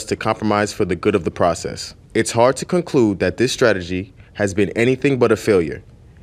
to compromise for the good of the process. It's hard to conclude that this strategy has been anything but a failure.